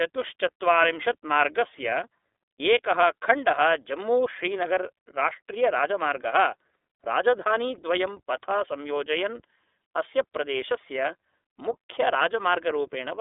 चतुश्चत्वारिंशत् मार्गस्य एकः खण्डः जम्मूश्रीनगर् राष्ट्रियराजमार्गः राजधानीद्वयं पथा संयोजयन् अस्य प्रदेशस्य मुख्यराजमार्गरूपेण